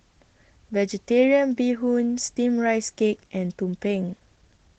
Vegetarian Bee Hoon Steamed Rice Cake and Tumpeng